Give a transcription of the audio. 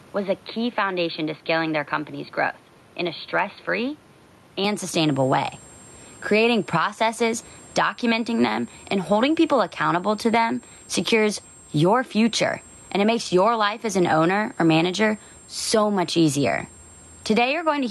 was a key foundation to scaling their company's growth in a stress free and sustainable way. Creating processes, documenting them, and holding people accountable to them secures your future and it makes your life as an owner or manager so much easier. Today, you're going to